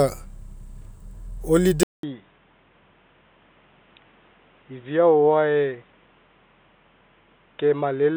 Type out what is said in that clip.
holiday ifiao o'oae ke malele